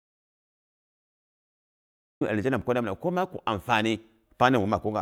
nyin aljanna, ko maa kuk amfani pang yada yu maa kukgha